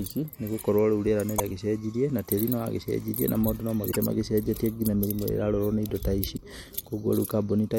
ici nĩ gũkorwo rĩu rĩera nĩ rĩagĩcenjirie na tĩri nĩ wagĩcenjirie na maũndũ no magĩthiĩte magĩcenjetie nginya mĩrimũ ĩrĩa ĩrarwarwo nĩ indo ta ici. Kũguo riũ kambuni ta